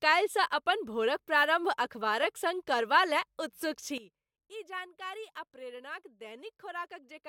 काल्हिसँ अपन भोरक प्रारम्भ अखबारक सङ्ग करबा लय कऽ उत्सुक छी। ई जानकारी आ प्रेरणाक दैनिक खोराकक जेकाँ